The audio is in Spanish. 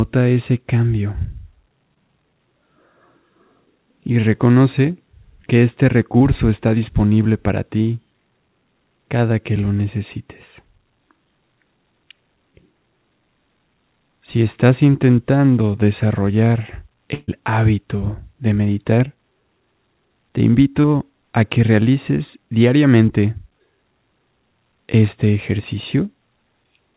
Nota ese cambio y reconoce que este recurso está disponible para ti cada que lo necesites. Si estás intentando desarrollar el hábito de meditar, te invito a que realices diariamente este ejercicio